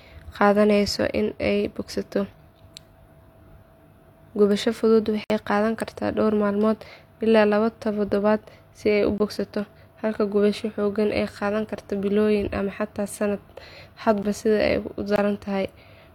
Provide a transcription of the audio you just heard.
qaadaneyso in ay bogsato. Gubashada fudud waxay qaadan kartaa dhowr maalmood ilaa laba toddobaad si ay u bogsato halka gubashooyin xooggan ay qaadan karaan bilooyin ama xataa sannad hadba sida ay u daran tahay.